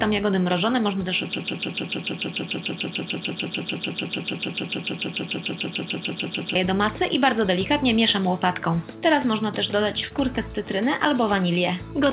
jagody mrożone, można też dodaję do masy i bardzo delikatnie mieszam łopatką. Teraz można też dodać skórkę z cytryny albo wanilię.